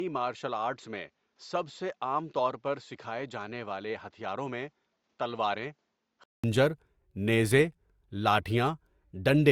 martial arts میں سب سے عام طور پر سکھائے جانے والے ہتھیاروں میں تلواریں، خنجر، نیزے، لاٹھیاں، ڈنڈے